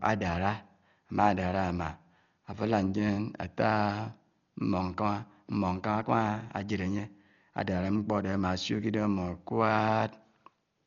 ádaará ámádárá ámá àfò álád ndièn átá mmóng nkánghá mmóng nkánghá ákámá ájèd ányè ádárá mkpò ádè ámá ásiò kè idem ámò kwaad.